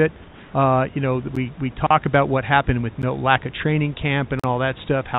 Uh, you know, we we talk about what happened with no lack of training camp and all that stuff. How